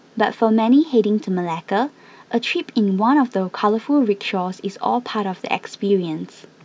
but for many heading to Malacca a trip in one of the colourful rickshaws is all part of the experience